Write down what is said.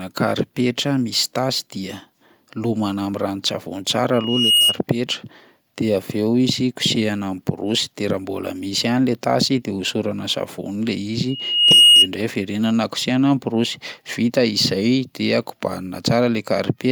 karipetra misy tasy dia: lomana amin'ny ranon-tsavony tsara aloha lay karipetra de avy eo izy kosehana amin'ny borosy de raha mbola misy ihany le tasy de hosorana savony le izy de avy eo indray verenana kosehana amin'ny borosy, vita izay dia kobanina tsara lay karipetra